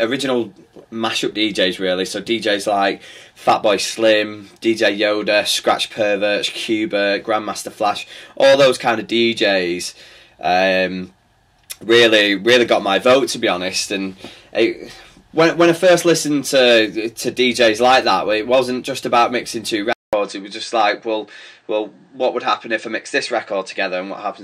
original mashup DJs really. So DJs like Fatboy Slim, DJ Yoda, Scratch Perverts, Qbert, Grandmaster Flash, all those kind of DJs. Um, really, really got my vote to be honest, and it when when I first listened to to DJs like that, it wasn't just about mixing two records. It was just like, well, well, what would happen if I mix this record together, and what happens